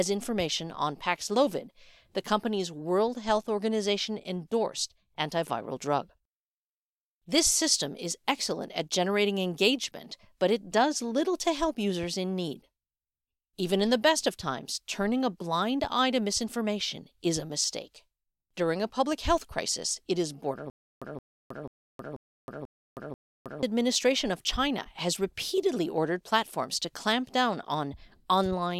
as information on Paxlovid, the company's World Health Organization endorsed antiviral drug. This system is excellent at generating engagement, but it does little to help users in need. Even in the best of times, turning a blind eye to misinformation is a mistake. During a public health crisis, it is borderline Administration of China has repeatedly ordered platforms to clamp down on online